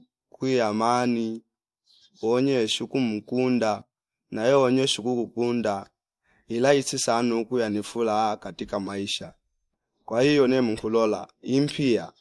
kwiya mani wonye shiku mukunda nayolonye shikukunda ilaisi sana nukuya nifula katika maisha kwa hio ne mukola impia